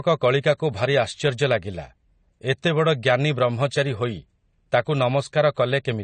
ଚମ୍ପକକଳିକାକୁ ଭାରି ଆଶ୍ଚର୍ଯ୍ୟ ଲାଗିଲା, ଏତେବଡ଼ ଜ୍ଞାନୀ ବ୍ରହ୍ମଚାରୀ ହୋଇ, ତାକୁ ନମସ୍କାର କଲେ କେମିତି